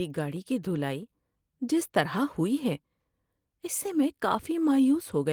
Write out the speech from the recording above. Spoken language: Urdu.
گاڑی کی دھلائی جس طرح ہوئی ہے اس سے میں کافی مایوس ہو